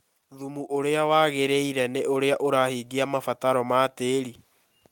Thumu ũrĩa wagĩrĩire nĩ ũrĩa ũrahingia mabataro ma tĩĩri.